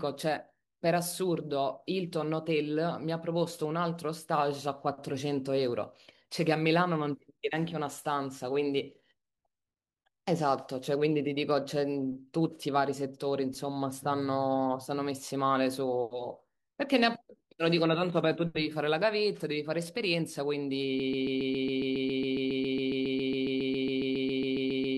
cioè, per assurdo, Hilton Hotel mi ha proposto un altro stage a 400 euro, cioè che a Milano non ti viene neanche una stanza, quindi Esatto, cioè, quindi ti dico, cioè, in tutti i vari settori, insomma, stanno, stanno messi male su... Perché ne approfittano, dicono tanto per tu devi fare la gavetta, devi fare esperienza, quindi...